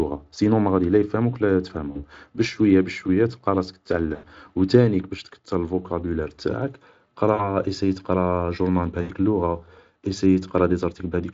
اللغة, سينون ما غادي لا يفهموك لا تفهمهم, بشوية بشوية تلقى راسك تتعلم, و تانيك باش تكتر فوكابيلار تاعك, قرا ايسايي تقرا جورنال بهاديك اللغة, ايسيي تقرا دي زارتيكل بهاديك